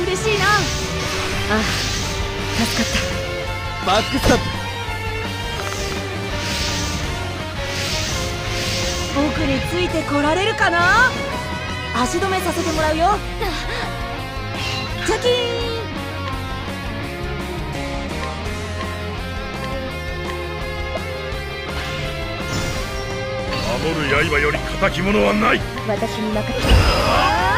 嬉しいなああ助かったバックスタップ僕についてこられるかな足止めさせてもらうよジャキーン守る刃より敵者はない私に任せ